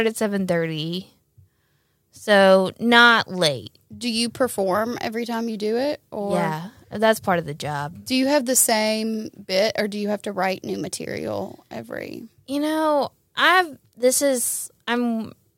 at seven thirty, so not late. Do you perform every time you do it? Or? Yeah, that's part of the job. Do you have the same bit, or do you have to write new material every? You know, I've this is I'm